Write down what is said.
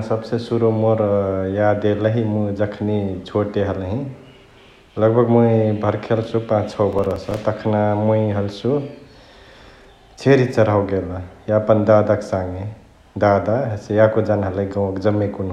सब्से सुरुमा मोर याड यैल्ही मुइ जखनी छोटे हलही लगभग मुइ भर्खे हल्सु पांच छौ बरस्, तखना मुइ हल्सु छेरी चरहावे गेल यापन दादाक साङे दादा हसे याको जना हलई गौंवाक जम्मै कुन्हु